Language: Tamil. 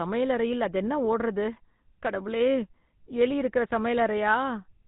சமையலறையில் அதென்ன ஓடறது? கடவுளே? எலி இருக்கிற சமையலைறையா?